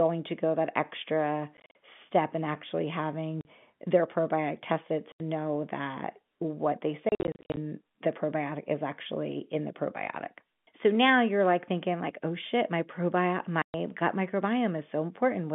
going to go that extra step and actually having their probiotic tested to know that what they say is in the probiotic is actually in the probiotic. So now you're like thinking like, "Oh shit, my probiotic my gut microbiome is so important. What